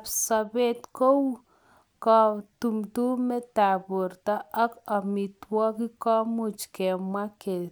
sobet kou kotumtumetab borto ok omitwokik komuch kemwa